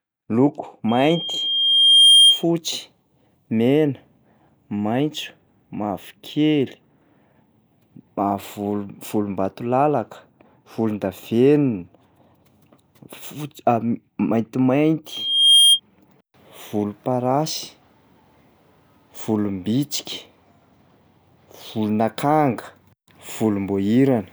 Loko mainty, fotsy, mena, maitso, mavokely, mav- vol- volombatolalaka, volondavenona, fots- maintimainty, volomparasy, volombitsika, volonakanga, volomboahirana.